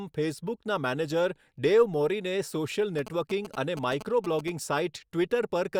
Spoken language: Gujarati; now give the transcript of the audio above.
ફેસબુકના મેનેજર ડેવ મોરિને સોશિયલ નેટવર્કિંગ અને માઇક્રો બ્લોગિંગ સાઇટ ટ્વિટર પર